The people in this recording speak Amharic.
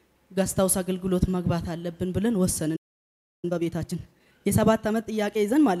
ገስታውስ አገልግሎት መግባት አለብን ብለን ወሰንን በቤታችን የሰባት ዓመት ጥያቄ ይዘን ማለት